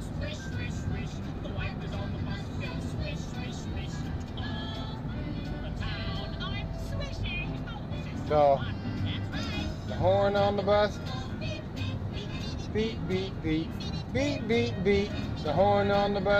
swish, swish. So, the horn on the bus, beep, beep, beep, beep, beep, beep. The horn on the bus